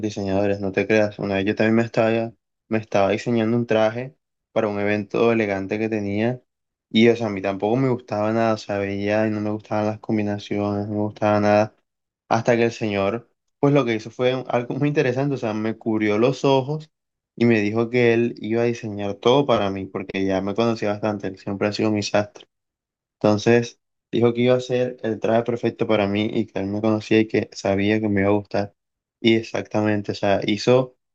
diseñadores, no te creas. Una vez yo también me estaba, me estaba diseñando un traje para un evento elegante que tenía y, o sea, a mí tampoco me gustaba nada, o sea, veía y no me gustaban las combinaciones, no me gustaba nada, hasta que el señor, pues lo que hizo fue un- algo muy interesante, o sea, me cubrió los ojos y me dijo que él iba a diseñar todo para mí, porque ya me conocía bastante, él siempre ha sido mi sastre. Entonces dijo que iba a ser el traje perfecto para mí y que él me conocía y que sabía que me iba a gustar. Y exactamente, o sea, hizo,